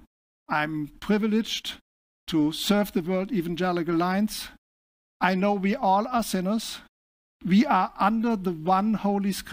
I'm privileged to serve the World Evangelical Alliance. I know we all are sinners we are under the one holy